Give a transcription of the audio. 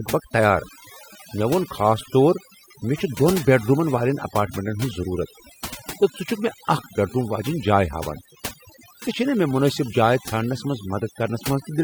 بھگ تیار ۔ مےٚ ووٚن خاص طور مےٚ چھِ دۄن بیڈ رومن والین ایپارٹمینٹن ہٕنٛز ضرورت ، تہٕ ژٕ چُھکھ مےٚ اكھ بیڈ روم واجیٚنۍ جاے ہاوان ۔ ژےٚ چھیہ نَہ مےٚ منٲسب جاے ژھانڈنس منز مدد كرنس منز تہِ